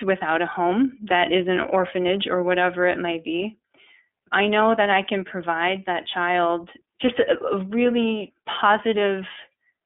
without a home, that is an orphanage or whatever it might be, I know that I can provide that child just a, a really positive